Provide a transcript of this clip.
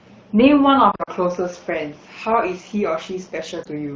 name one of your closest friends how is he or she special to you